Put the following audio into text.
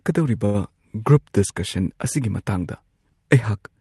ꯂꯥꯛꯀꯗꯧꯔꯤꯕ group discussion ꯑꯁꯤꯒꯤ ꯃꯇꯥꯡꯗ ꯑꯩꯍꯥꯛ